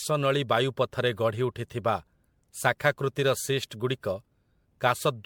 ଶ୍ୱାସନଳୀ ବାୟୁପଥରେ ଗଢ଼ିଉଠିଥିବା ଶାଖାକୃତିର ସିସ୍ଟ ଗୁଡ଼ିକ କାଶ